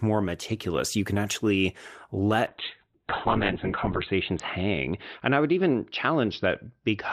more meticulous. You can actually let comments and conversations hang. And I would even challenge that because